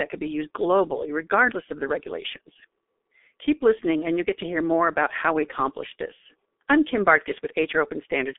that could be used globally, regardless of the regulations. Keep listening, and you'll get to hear more about how we accomplished this. I'm Kim Bartkus with HR Open Standards